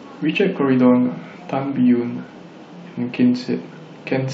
Richard Corridon Tan Biyun and King Seet Ken